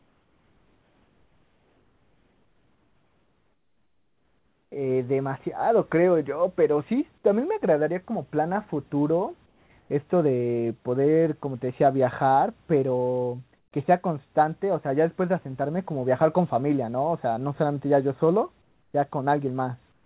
Eh, demasiado, creo yo, pero sí, también me agradaría como plan a futuro esto de poder, como te decía, viajar, pero que sea constante, o sea, ya después de asentarme, como viajar con familia, ¿no? O sea, no solamente ya yo solo, ya con alguien más,